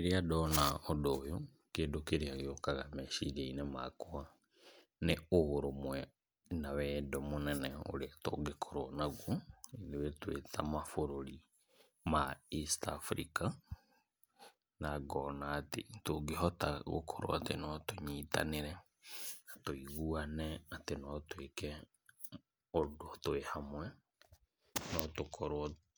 ĩrĩa ndona ũndũ ũyũ, kĩndũ kĩrĩa gĩũkaga meciria-inĩ makwa, nĩ ũrũmwe na wendo mũnene ũrĩa tũngĩkorwo naguo ithuĩ twĩtamabũrũri ma East Afrika, na ngona atĩ, nĩngĩhota atĩ notũnyitane na tũĩguane atĩ notũĩke ũndũ twĩhamwe, notũkorwo